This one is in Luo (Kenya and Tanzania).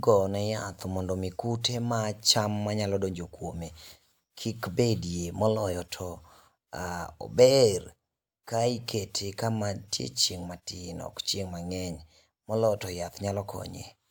Igone yath mondo omi kute mag cham manyalo donjo kuome kik betie, moloyo to ober ka ikete kama ntie chieng' matin, ok chieng' mang'eny. Moloyo to yath nyalo konye.